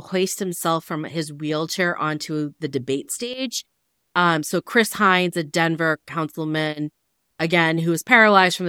hoist himself from his wheelchair onto the debate stage. Um so Chris Hinds, a Denver councilman again who was paralyzed from the